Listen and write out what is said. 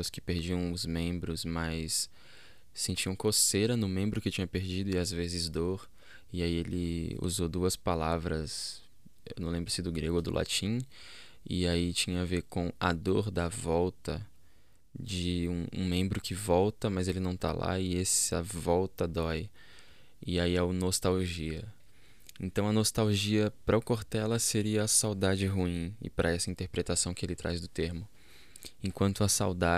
que perdiam os membros, mas sentiam coceira no membro que tinha perdido e às vezes dor. E aí ele usou duas palavras eu não lembro se do grego ou do latim, e aí tinha a ver com a dor da volta de um, um membro que volta, mas ele não tá lá e essa volta dói. E aí é o nostalgia. Então a nostalgia para o Cortella seria a saudade ruim e para essa interpretação que ele traz do termo. Enquanto a saudade